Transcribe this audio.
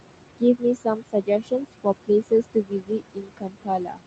give me some suggestions for places to visit in Kampala